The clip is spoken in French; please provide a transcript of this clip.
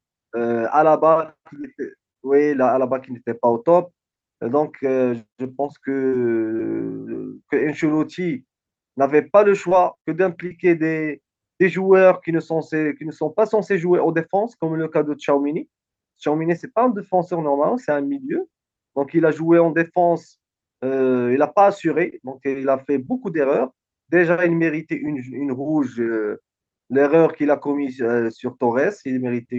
euh, Alaba qui n'était, oui, la- Alaba qui n'était pas au top. Et donc, euh, je pense que, que Ancelotti n'avait pas le choix que d'impliquer des, des joueurs qui ne sont, censés- qui ne sont pas censés jouer en défense, comme le cas de Tchouaméni. Tchouaméni, c'est pas un défenseur normal, c'est un milieu. Donc, il a joué en défense. euh, il n'a pas assuré. Donc, il a fait beaucoup d'erreurs. Déjà, il méritait une, une rouge. euh, l'erreur qu'il a commise euh, sur Torres, il méritait